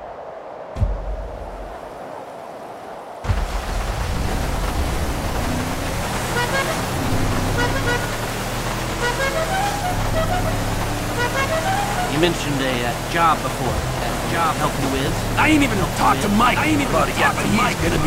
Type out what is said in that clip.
You mentioned a uh, job before. Something I could help you with? I ain't even talked to Mike about it yet, but he's gonna